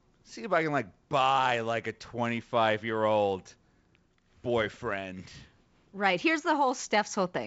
see if I can like buy like a 25 year old boyfriend. Right. Here's the whole Steph's whole thing.